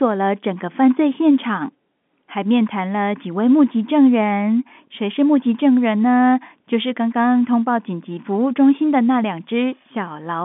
索了整个犯罪现场，还面谈了几位目击证人。谁是目击证人呢？就是刚刚通报紧急服务中心的那两只小老